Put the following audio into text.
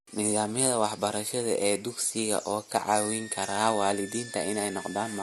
Nidaamyada waxbarasho ee dugsiga, oo ka caawin kara waalidiinta inay noqdaan